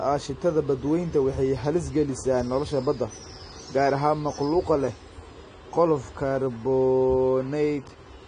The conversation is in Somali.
aashitada badweynta waxay halis gelisaa nolosha badda, gaar ahaan makhluuqa leh qolof kaarboonaydh,